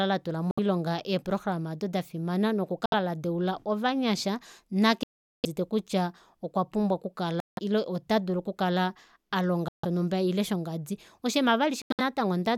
latula moilonga eeprogram ado dafimana noku kala ladeula ovanyasha nakeshe eudite kutya okwa pumbwa okukala ile ota dulu okukala alonga shonumba ile shongadi. Oshinima vali shimwe ndadi